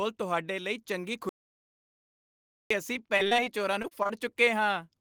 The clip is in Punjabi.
ਤੁਹਾਡੇ ਲਈ ਚੰਗੀ ਖੁਸ਼ੀ ਅਸੀਂ ਪਹਿਲਾਂ ਹੀ ਚੋਰਾਂ ਨੂੰ ਫੜ ਚੁੱਕੇ ਹਾਂ